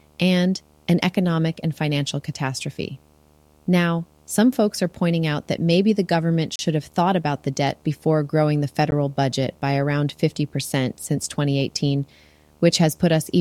and an economic and financial catastrophe. Now, some folks are pointing out that maybe the government should have thought about the debt before growing the federal budget by around 50% since 2018, which has put us